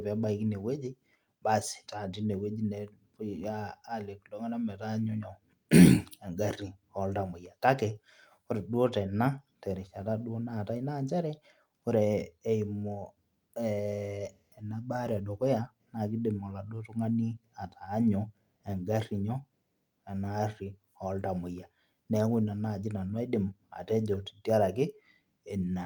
pebaikini ineweji basi taa tine wueji naa epuoi aliki iltung'ana metaanyu inyoo engarri oltamoyia kake ore duo tena terishata duo naatae nanchere ore eimu eh ena baare edukuya naa kidim oladuo tung'ani ataanyu engarri inyoo ena arri oltamoyia niaku ina naaji nanu aidim atejo tentiarake ina